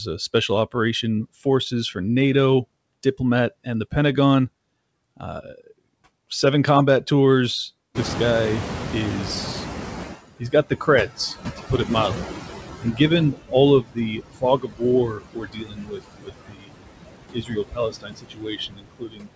a special operation forces for NATO, diplomat, and the Pentagon. Uh, seven combat tours. This guy is. He's got the creds, to put it mildly. And given all of the fog of war we're dealing with, with the Israel Palestine situation, including this